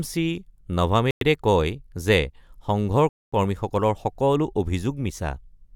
নভামেডে কয় যে সংঘৰ কৰ্মীসকলৰ সকলো অভিযোগ মিছা।